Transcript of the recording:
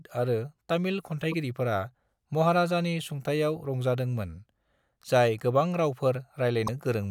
आरो तमिल खन्थायगिरिफोरा महाराजानि सुंथाइयाव रंजादों मोन, जाय गोबां रावफोर रायलायनो गोरों